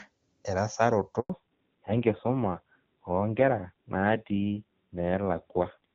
erasaroto enkisuma oonkera naati neelakua